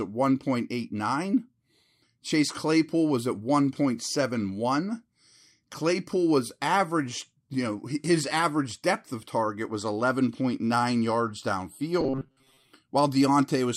at 1.89. Chase Claypool was at 1.71. Claypool was average, you know, his average depth of target was 11.9 yards downfield, while Diontae was